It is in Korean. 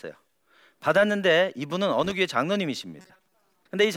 받았는데 이분은 어느 교회 장로님이십니다. 근데 이